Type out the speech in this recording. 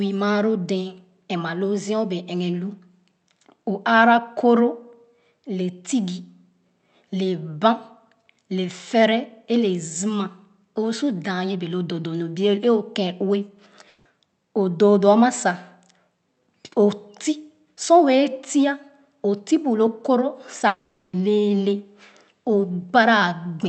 maaló dee ema loo zia o bee eghɛ lu o aara koro ne tigi le banh le fɛrɛ le zima o su daa yebe lo doo doo sa o ti sor wɛɛ tia bu lo koro sa lɛɛlɛ opara gben